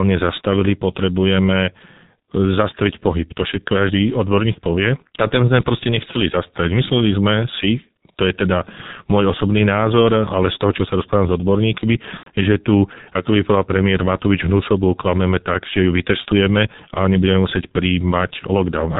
zastavili, potrebujeme zastaviť pohyb. To všetko každý odborník povie. A ten sme proste nechceli zastaviť. Mysleli sme si, to je teda môj osobný názor, ale z toho, čo sa rozprávam s odborníkmi, že tu, ako by povedal premiér Matovič, hnusobu klameme tak, že ju vytestujeme a nebudeme musieť príjmať lockdown.